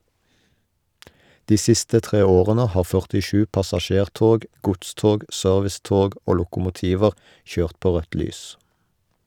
De siste tre årene har 47 passasjertog, godstog, servicetog og lokomotiver kjørt på rødt lys.